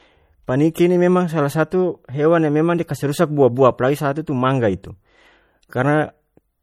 paniki ini memang salah satu hewan yang memang dia kase rusak buah buah apalagi satu itu mangga itu karena